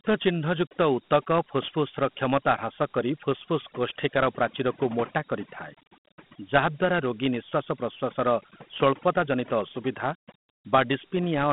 କ୍ଷତଚିହ୍ନଯୁକ୍ତ ଉତକ ଫୁସ୍‌ଫୁସ୍‌ର କ୍ଷମତା ହ୍ରାସ କରି ଫୁସ୍‌ଫୁସ୍‌ କୋଷ୍ଠିକାର ପ୍ରାଚୀରକୁ ମୋଟା କରିଥାଏ ଯାହାଦ୍ଵାରା ରୋଗୀ ନିଶ୍ୱାସ ପ୍ରଶ୍ୱାସ ର ସ୍ଵଳ୍ପତା ଜନିତ ଅସୁବିଧା ବା ଡିସ୍ପିନିଆ